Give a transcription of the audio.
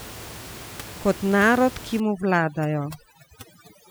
Kot narod, ki mu vladajo.